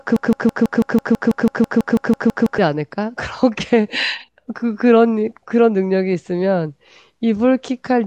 않을까? 그렇게 그 그런 일- 그런 능력이 있으면 이불킥할